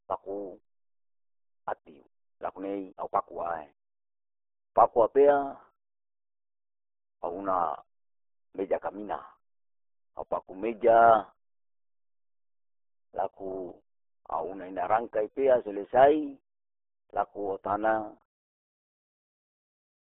paku ati laku nei au paku ae, paku au pea au una meja kamina, au paku meja laku au una ena rangka pea selesai, laku au tana